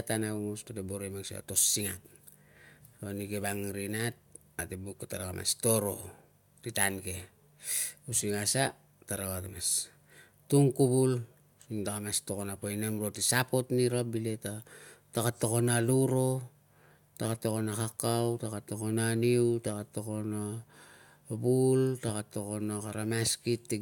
tan aungos. Kate boro i mang sikei a to singak. A nike vang ri nat, ate buk ni tara mas to ro, ti tan ke using asa, tara kate mas tung kuvul, tara mas tokon na poi nem ro si support nira bile ta taka tokon a lu ro, taka tokon a kakau, taka tokon a niu, taka tokon a lu ro, taka tokon a kara maskit ti